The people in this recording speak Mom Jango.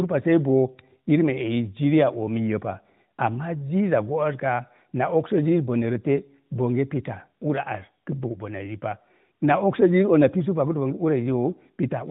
ur pa sei boo, irima eyi ziri ya oomii yo pa, amma ziiza go̱'o̱s gaa, na oksə ziiz bonerə te bonge pita ura az kə og boneya ezi pa. Na oksə ziiz ona pisu pa kə doo bonge ura ezi woo pita